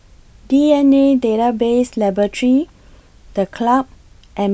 D N A Database Laboratory The Club and